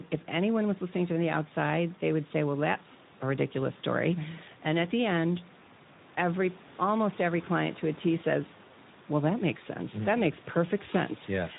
if anyone was listening to me outside, they would say, well, that's a ridiculous story. Right. And at the end, every almost every client to a T says, well, that makes sense. Mm-hmm. That makes perfect sense. Yeah.